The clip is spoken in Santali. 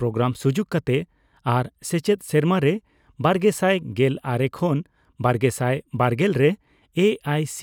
ᱯᱨᱳᱜᱨᱟᱢ ᱥᱩᱡᱩᱠ ᱠᱟᱛᱮ ᱟᱨ ᱥᱮᱪᱮᱫ ᱥᱮᱨᱢᱟᱨᱮ ᱵᱟᱨᱜᱮᱥᱟᱭ ᱜᱮᱞ ᱟᱨᱮ ᱠᱷᱚᱱ ᱵᱟᱨᱜᱮᱥᱟᱭ ᱵᱟᱨᱜᱮᱞ ᱨᱮ ᱮ ᱟᱭ